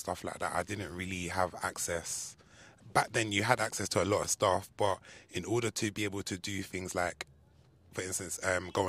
stuff like that, I didn't really have access. Back then, you had access to a lot of stuff, but in order to be able to do things like, for instance, um, go